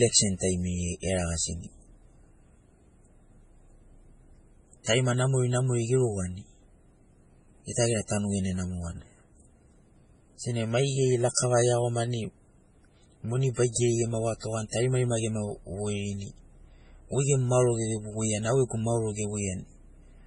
ileksin taimiri geragasini tarima namori namori gerugani gita gera tanu bene namo gana. Senagi maigeri lakava geiagomani moni baigeri gema gwatogani tarimarima gema voirini goi gemu maoro gevoiani augegu maoro gevoiani